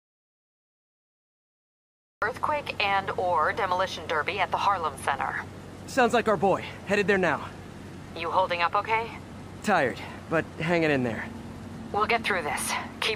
earthquake and or demolition derby at the Harlem Center. Sounds like our boy. Headed there now. You holding up okay? Tired, but hanging in there. We'll get through this. Keep